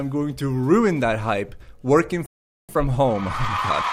going to ruin that hype, working from home. Oh my god.